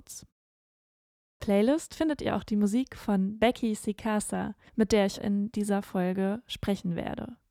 Notes. Playlist findet ihr auch die Musik von Becky Sikasa, mit der ich in dieser Folge sprechen werde.